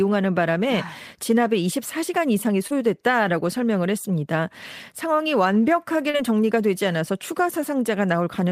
이용하는 바람에 아. 진압에 24시간 이상이 소요됐다라고 설명을 했습니다. 상황이 완벽하게는 정리가 되지 않아서 추가 사상자가 나올